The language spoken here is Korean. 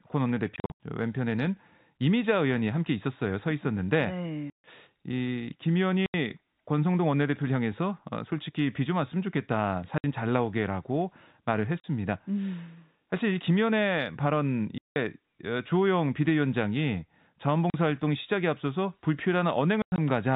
권 원내대표, 왼편에는 이미자 의원이 함께 있었어요. 서 있었는데 네. 이김 의원이 권성동 원내대표를 향해서 어, 솔직히 비 좀 왔으면 좋겠다. 사진 잘 나오게라고 말을 했습니다. 음. 사실 이김 의원의 발언 이게 어, 주호영 비대위원장이 자원봉사활동 시작에 앞서서 불필요한 언행을 삼가자